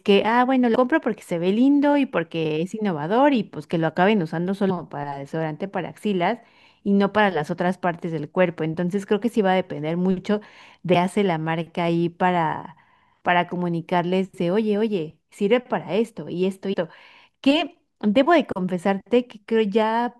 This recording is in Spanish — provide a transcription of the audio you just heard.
que, ah, bueno, lo compro porque se ve lindo y porque es innovador y pues que lo acaben usando solo como para desodorante para axilas y no para las otras partes del cuerpo. Entonces creo que sí va a depender mucho de hace la marca ahí para, para comunicarles de, oye, oye, sirve para esto y esto y esto. Que debo de confesarte que creo ya